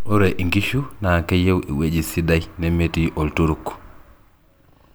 ore inkishu naa keyieu ewoji sidai nemetii olturuk